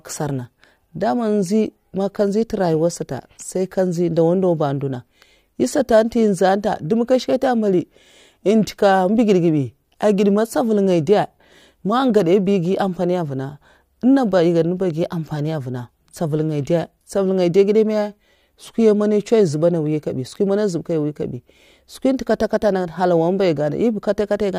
nkèsar ba daman nzyi man nkè nzyi rayuta sata sèi man nzhè ndawa ndawa nmpèdkw nyè sata ntè nzyi ntè dèmh nkashnkta mbali nɗèka mbigèdga bi agèd man nzavèl ngè man gadai sa èhgi ampani nwuvna mai ngèda na agyi mpani ntsèval ntèsal ndèyya ntsèval ndèga ntsèval nga dèi agèda man skwi man nco nzèbak na mwi kabi skwi man azungay mwi kabi tanahyèla skwi nkata kata naga